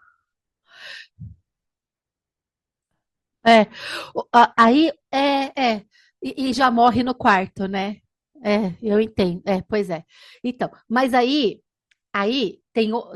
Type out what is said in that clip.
É. O- a- Aí é, é. E, e já morre no quarto, né? É, eu entendo. É, pois é. Então, mas aí Aí tem, o-